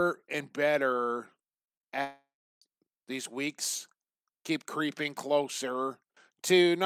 and better these weeks keep creeping closer to